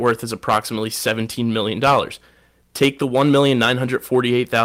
worth is approximately $17 million. Take the $1,948,800